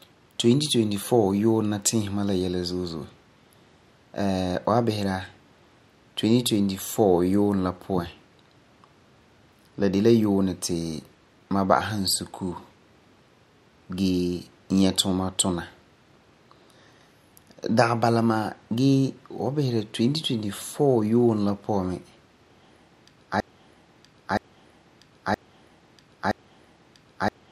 2024 yuunɛ la tiisi ma la yɛla zo'e zo'e. fu wa bisera, la de la yuunɛ ti ma ba'asɛ n sukuu gee nyɛ nyɛ tuuma tuna. Dagi bala ma'a fu wa bisera 2024 yuunɛ la puan mi, a